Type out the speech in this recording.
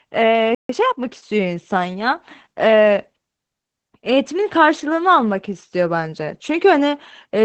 Eee, şey yapmak istiyor insan ya. Eğitimin karşılığını almak istiyor bence. Çünkü hani e,